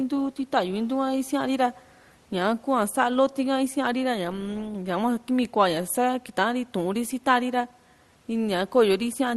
ta´yu intu´a isíari ra ñaka hua saa loti ka isíari ra ñaa ñahua kii´n mii kua ña sa kita Tu'un ri si ta´an ri ra ña koyo ri isíanti